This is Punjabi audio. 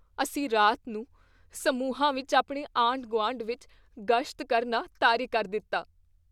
ਅਸੀਂ ਰਾਤ ਨੂੰ ਸਮੂਹਾਂ ਵਿੱਚ ਆਪਣੇ ਆਂਢ ਗੁਆਂਢ ਵਿੱਚ ਗਸ਼ਤ ਕਰਨਾ ਤਾਰੇ ਕਰ ਦਿੱਤਾ